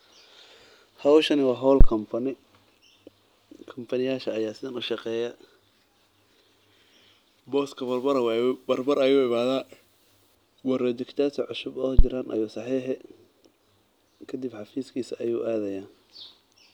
Howshani wa howl kampany, kampaniyasha aya sidhan u shaqeeya. Booska mar mar ayuu imadha, projectyasha kadib xafiiskisa ayu adhaya,